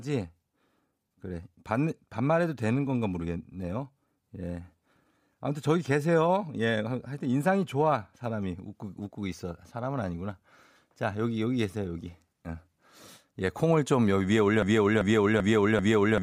하지. 그래 반 반말해도 되는 건가 모르겠네요. 예. 아무튼 저기 계세요. 예. 하여튼 인상이 좋아 사람이 웃고 웃고 있어. 사람은 아니구나. 자 여기 여기 계세요 여기. 예, 콩을 좀 여기 위에 올려놨습니다.